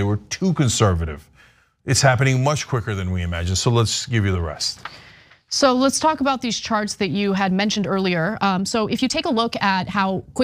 were too conservative. It's happening much quicker than we imagine. So let's give you the rest. So let's talk about these charts that you had mentioned earlier. Um, so if you take a look at how